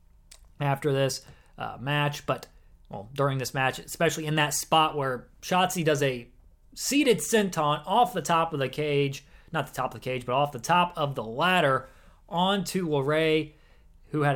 after this uh, match, but well, during this match, especially in that spot where Shotzi does a seated senton off the top of the cage, not the top of the cage, but off the top of the ladder onto LeRae, who had